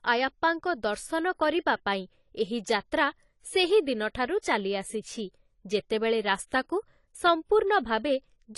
ଆୟାପ୍ପାଙ୍କ ଦର୍ଶନ କରିବା ପାଇଁ ଏହି ଯାତ୍ରା ସେହିଦିନଠାରୁ ଚାଲିଆସିଛି, ଯେତେବେଳେ ରାସ୍ତାକୁ ସଂପୂର୍ଣ୍ଣ ଭାବେ